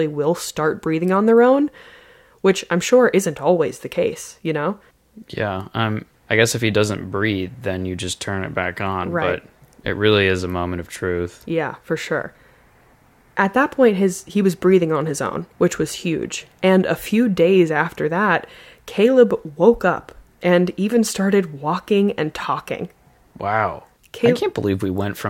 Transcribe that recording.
will start breathing on their own, which I'm sure isn't always the case, you know? Yeah. Um I guess if he doesn't breathe, then you just turn it back on, right. but it really is a moment of truth. Yeah, for sure at that point his he was breathing on his own, which was huge. And a few days after that, Caleb woke up and even started walking and talking. Wow. Caleb, I can't believe we went from